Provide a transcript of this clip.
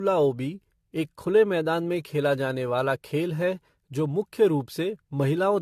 वूलाओबी एक खुले मैदान में खेला जाने वाला खेल है जो मुख्य रूप से महिलाओं